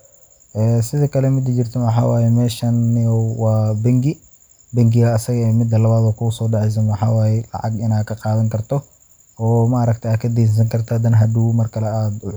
sido kale mida jirto niyow meeshan waa banki, bankiga asaga mida labaad oo kugu soo daceeyso waxaa waye, lacag inaad ka qaadan karto, oo maaragtaa aad kadeensan karto hadana hadoow mar kale aad